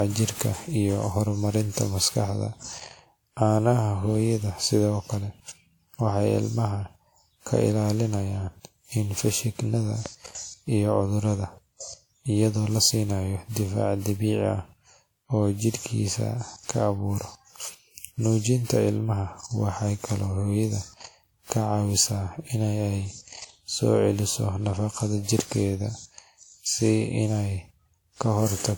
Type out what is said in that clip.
jirka, iyo hormarinta maskaxda. Caanaha hooyada sidoo kale waxay ilmaha ka ilaalinayaan infekshannada iyo cudurrada, iyadoo la siinayo difaac dabiici ah oo jidhkiisu ka abuuro. Nuujinta ilmaha waxay kaloo hooyada ka caawineysaa in ay soo celiso nafaqada jidhkeeda iyo inay ka hortagto